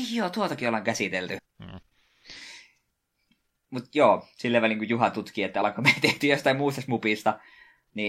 joo, tuotakin ollaan käsitelty. Mm. Mutta joo, sillä välin kun Juha tutki, että ollaanko me tehty jostain muusta smupista, niin